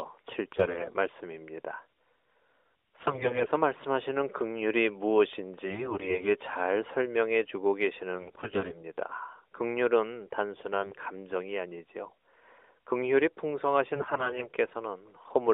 7절의 말씀입니다. 성경에서 말씀하시는 극률이 무엇인지 우리에게 잘 설명해 주고 계시는 구절입니다. 극률은 단순한 감정이 아니지요. 극률이 풍성하신 하나님께서는 허물로